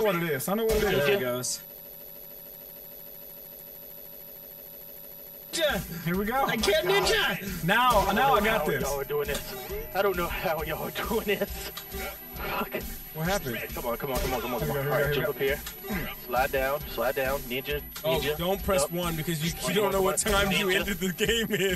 what it is. I know what it is. Ninja. it goes. ninja. Here we go. I can't oh God. ninja. Now, I now I got how this. Y'all are doing this. I don't know how y'all are doing this. Fuck. What happened? Come on, come on, come on, come on, come on. All right, jump up here. Slide down, slide down, ninja, oh, ninja. Oh, don't press up. one because you, you don't on, know what time ninja. you ended the game in.